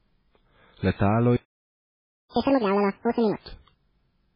Letalo je strmoglavljalo osem minut.